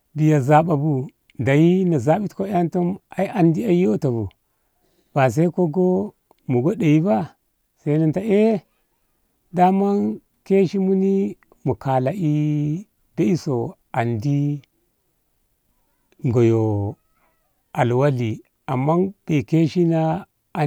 biya zaba bu ndeyi na zabitko ƙanto ai an ƙamaɗɗibu ba sai mu go mu go ɗeyi ba sai nanta e daman keshi mu kala be. e na an alwali amma bei keshi na an